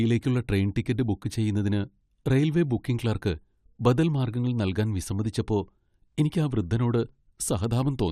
ഡൽഹിയിലേക്കുള്ള train ticket book ചെയ്യുന്നതിന് railway booking clerk ബദൽ മാർഗ്ഗങ്ങൾ നൽകാൻ വിസമ്മതിച്ചപ്പോ എനിക്ക് ആ വൃദ്ധനോട് സഹതാപം തോന്നി.